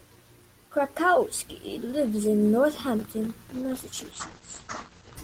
Krakowski lives in Northampton, Massachusetts.